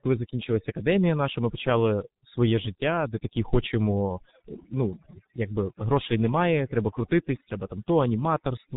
коли закінчилася академія наша. Ми почали своє життя, де такі хочемо. Ну якби грошей немає, треба крутитись, треба там то аніматорство.